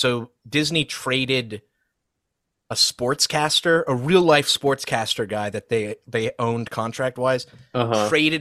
so Disney traded a sportscaster, a real life sportscaster guy that they they owned contract wise, uh-huh. traded